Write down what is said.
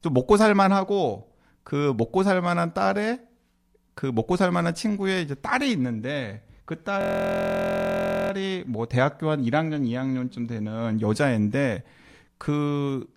좀 먹고 살만하고 그 먹고 살만한 딸의 그 먹고 살만한 친구의 이제 딸이 있는데 그 딸이 뭐 대학교 한 1학년, 2학년쯤 되는 여자애인데 그